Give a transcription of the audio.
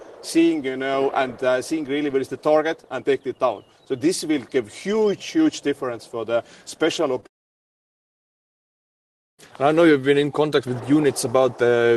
seeing, you know, and uh, seeing really where is the target and take it down. So this will give huge, huge difference for the special operation And I know you've been in contact with units about the